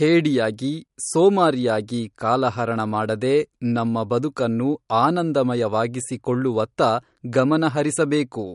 ಹೇಡಿಯಾಗಿ, ಸೋಮಾರಿಯಾಗಿ ಕಾಲಹರಣ ಮಾಡದೆ ನಮ್ಮ ಬದುಕನ್ನು ಅನಂದಮಯವಾಗಿಸಿಕೊಳ್ಳುವತ್ತ ಗಮನಹರಿಸಬೇಕು.